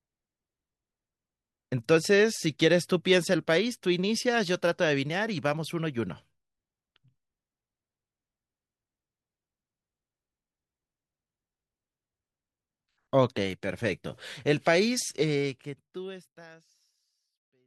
Entonces, si quieres, tú piensa el país, tú inicias, yo trato de adivinar y vamos uno y uno. Ok, perfecto. El país eh, que tú estás